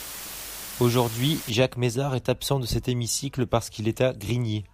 Aujourd’hui, Jacques Mézard est absent de cet hémicycle parce qu’il est à Grigny.